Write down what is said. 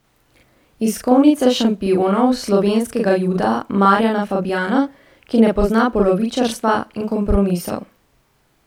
Iz kovnice šampionov slovenskega juda Marjana Fabjana, ki ne pozna polovičarstva in kompromisov.